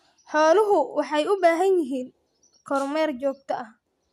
Xooluhu waxay u baahan yihiin kormeer joogto ah.